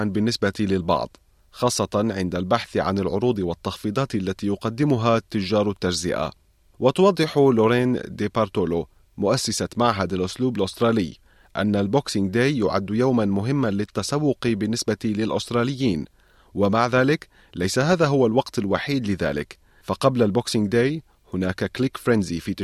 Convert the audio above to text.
بالنسبة للبعض خاصة عند البحث عن العروض والتخفيضات التي يقدمها تجار التجزئة وتوضح لورين دي بارتولو مؤسسة معهد الأسلوب الأسترالي أن البوكسينج داي يعد يوما مهما للتسوق بالنسبة للأستراليين ومع ذلك ليس هذا هو الوقت الوحيد لذلك فقبل البوكسينج داي هناك كليك فرينزي في